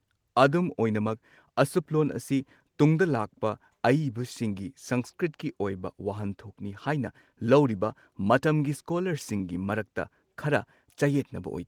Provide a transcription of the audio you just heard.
ꯑꯗꯨꯝ ꯑꯣꯏꯅꯃꯛ, ꯑꯁꯨꯞꯂꯣꯟ ꯑꯁꯤ ꯇꯨꯡꯗ ꯂꯥꯛꯄ ꯑꯏꯕꯁꯤꯡꯒꯤ ꯁꯪꯁꯀ꯭ꯔꯤꯠꯀꯤ ꯑꯣꯏꯕ ꯋꯥꯍꯟꯊꯣꯛꯅꯤ ꯍꯥꯏꯅ ꯂꯧꯔꯤꯕ ꯃꯇꯝꯒꯤ ꯁ꯭ꯀꯣꯂꯥꯔꯁꯤꯡꯒꯤ ꯃꯔꯛꯇ ꯈꯔ ꯆꯌꯦꯠꯅꯕ